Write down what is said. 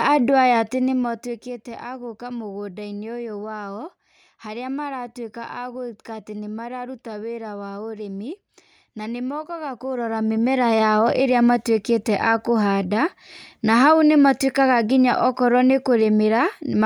andũ aya atĩ nĩmatwĩkĩte agũka mũgũnda-inĩ ũyũ wao, harĩa maratwĩka agwĩka atĩ nĩmararuta wĩra wa ũrĩmi ,na nĩ mokaga kũrora mĩmera yao ĩrĩa matwĩkĩte akũhanda, na hau nĩmatwĩkaga nginya okorwo nĩkũrĩmĩra,